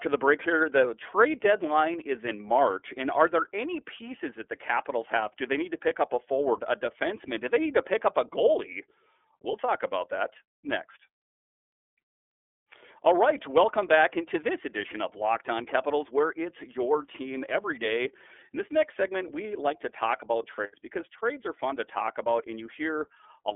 the break here, the trade deadline is in March. And are there any pieces that the Capitals have? Do they need to pick up a forward, a defenseman? Do they need to pick up a goalie? We'll talk about that next. All right, welcome back into this edition of Locked On Capitals, where it's your team every day. In this next segment, we like to talk about trades because trades are fun to talk about, and you hear a